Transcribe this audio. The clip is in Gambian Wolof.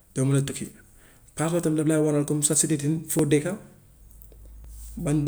doo mun a tukki. Passeport tam daf lay wanal comme sa city foo dëkka, ban